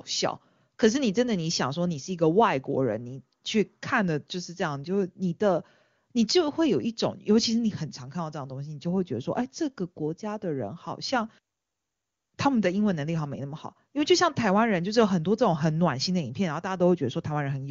笑，可是你真的你想说，你是一个外国人，你去看的就是这样，就是你的。你就会有一种，尤其是你很常看到这样东西，你就会觉得说，哎，这个国家的人好像他们的英文能力好像没那么好，因为就像台湾人，就是有很多这种很暖心的影片，然后大家都会觉得说，台湾人很